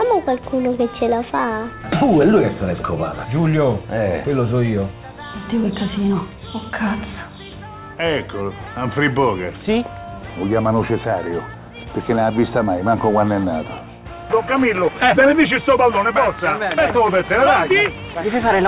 qualcuno che ce la fa. Tu, uh, è lui che se l'è scopata. Giulio, eh. quello so io. Oddio, che casino. Oh, cazzo. Eccolo, Humphrey Bogart. Sì? Lo chiamano Cesario, perché non l'ha vista mai, manco quando è nato. Don Camillo, eh. benefici sto pallone, forza! Mettilo per terra, dai! Deve fare